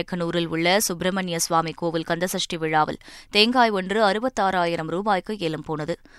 போடிநாயக்கனூரில் உள்ள சுப்பிரமணிய சுவாமி கோவில் கந்தசஷ்டி விழாவில் தேங்காய் ஒன்று அறுபத்தாறாயிரம் ரூபாய்க்கு ஏலம் போனது